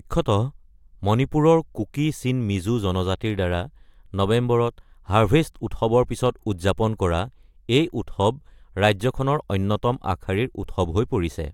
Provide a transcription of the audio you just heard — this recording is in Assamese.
মুখ্যতঃ মণিপুৰৰ কুকি-চিন-মিজো জনজাতিৰ দ্বাৰা নৱেম্বৰত হাৰ্ভেষ্ট উৎসৱৰ পিছত উদযাপন কৰা এই উৎসৱ ৰাজ্যখনৰ অন্যতম আগশাৰীৰ উৎসৱ হৈ পৰিছে।